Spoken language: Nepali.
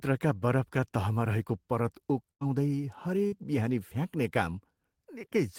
बरफका तहमा रहेको परत उक्काउँदै हरेक बिहानी फ्याक्ने काम निकै